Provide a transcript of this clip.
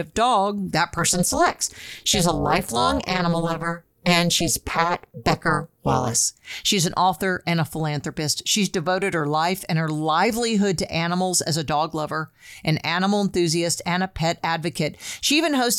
of dog that person selects. She's a lifelong animal lover and she's Pat Becker Wallace. She's an author and a philanthropist. She's devoted her life and her livelihood to animals as a dog lover, an animal enthusiast, and a pet advocate. She even hosted